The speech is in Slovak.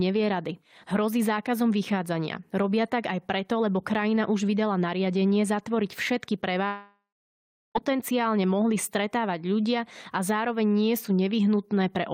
nevie rady. Hrozí zákazom vychádzania. Robia tak aj preto, lebo krajina už vydala nariadenie zatvoriť všetky prevádzky, potenciálne mohli stretávať ľudia a zároveň nie sú nevyhnutné pre